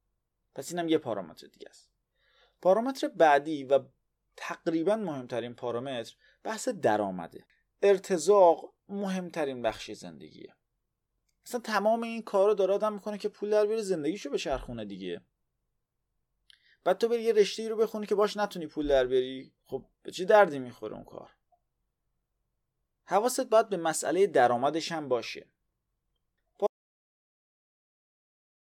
پس اینم یه پارامتر دیگه است پارامتر بعدی و تقریبا مهمترین پارامتر بحث درآمده ارتزاق مهمترین بخش زندگیه اصلا تمام این کارو داره آدم میکنه که پول در بیاره زندگیشو به شرخونه دیگه بعد تو بری یه رشته رو بخونی که باش نتونی پول در بیاری خب به چه دردی میخوره اون کار حواست باید به مسئله درآمدش هم باشه آخر